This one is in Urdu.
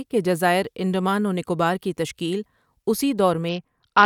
کہ جزائر انڈمان و نکوبار کی تشکیل اسی دور میں